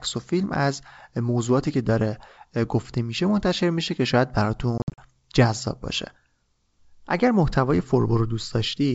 و فیلم از موضوعاتی که داره گفته میشه منتشر میشه که شاید براتون جذاب باشه اگر محتوای فوربو رو دوست داشتید